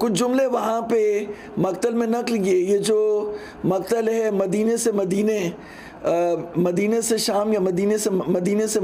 कुछ जुमले वहाँ पे मकतल में नकल किए ये जो मकतल है मदीने से मदीने आ, मदीने से शाम या मदीने से मदीने से